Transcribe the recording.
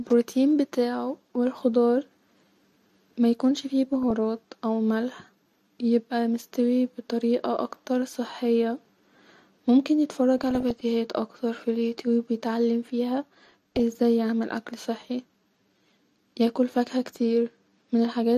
البروتين بتاعو والخضار-ميكونش فيه بهارات او ملح-يبقي مستي بطريقه اكتر صحيه-ممكن يتفرح علي فيديوهات اكتر علي اليوتيوب-ويتعلم فيها ازاي يعمل اكل صحي-ياكل فكهه كتير من الحاجات